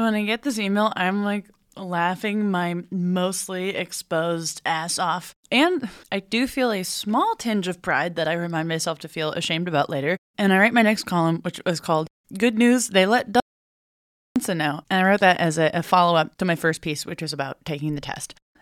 when I get this email, I'm like laughing my mostly exposed ass off. And I do feel a small tinge of pride that I remind myself to feel ashamed about later. And I write my next column, which was called Good News They Let Dumb Mensa Now. And I wrote that as a, a follow up to my first piece, which was about taking the test.